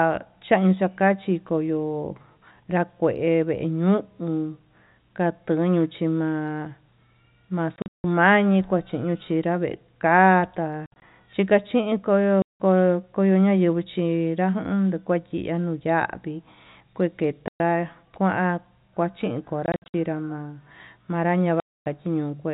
taun takachi yo'o kuakue vee ñu'u katuñu chima'a maxutumañi chiñuchia vee ka'a kata chinka chinko ko koño ña'a yenguo chinrá uun nukuchia nuu yavii, kue ketanra kua kuachin konra kinrá na'a manraña chiño'o kue